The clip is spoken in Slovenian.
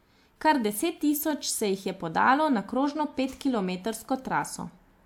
Kar deset tisoč se jih je podalo na krožno petkilometrsko traso.